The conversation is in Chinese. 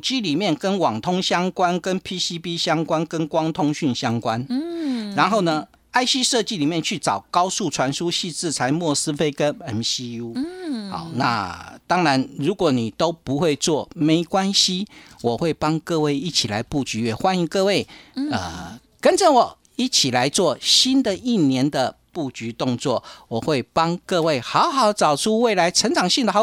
G 里面跟网通相关、跟 PCB 相关、跟光通讯相关。嗯。然后呢，IC 设计里面去找高速传输系制材、莫斯菲跟 MCU。嗯。好，那当然，如果你都不会做，没关系，我会帮各位一起来布局，也欢迎各位呃跟着我。一起来做新的一年的布局动作，我会帮各位好好找出未来成长性的好